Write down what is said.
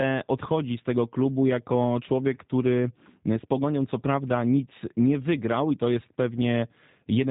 ale odchodzi z tego klubu jako człowiek, który e, z pogonią co prawda nic nie wygrał i to jest pewnie jeden